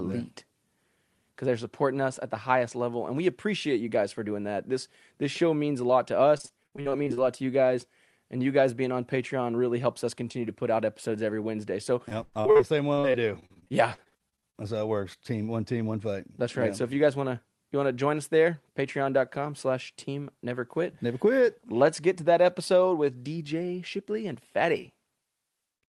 elite because they're supporting us at the highest level, and we appreciate you guys for doing that. This this show means a lot to us. We know it means a lot to you guys, and you guys being on Patreon really helps us continue to put out episodes every Wednesday. So yep, I wear the same one they do. Yeah, that's how it works. Team one team one fight. That's right. Yeah. So if you guys want to you want to join us there patreon.com slash team never quit never quit let's get to that episode with dj shipley and fatty